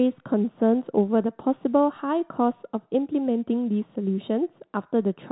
raised concerns over the possible high costs of implementing these solutions after the